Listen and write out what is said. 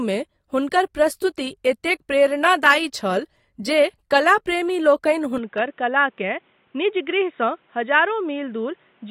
हुनकर प्रस्तुति एतेक प्रेरणादायी छल जे कला प्रेमीलोकनि हुनकर कलाकेँ निज गृहसँ हजारो मील दूर